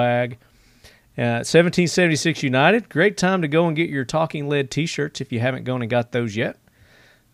swag. Uh, 1776 United, great time to go and get your Talking Lead t shirts if you haven't gone and got those yet.